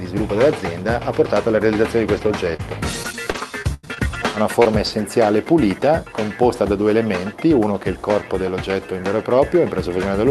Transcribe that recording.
di sviluppo dell'azienda ha portato alla realizzazione di questo oggetto una forma essenziale pulita composta da due elementi, uno che è il corpo dell'oggetto in vero e proprio, impreso fusione